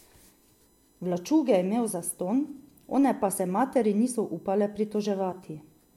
Vlačuge je imel zastonj, one pa se materi niso upale pritoževati.